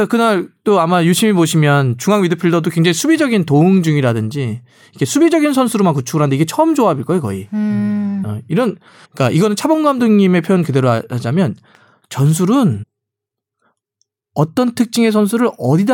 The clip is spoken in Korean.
그날 또 아마 유심히 보시면 중앙 미드필더도 굉장히 수비적인 도응 중이라든지 이렇게 수비적인 선수로만 구축을 하는데 이게 처음 조합일 거예요 거의. 음. 어, 이런 그러니까 이거는 차범 감독님의 표현 그대로 하자면 전술은 어떤 특징의 선수를 어디다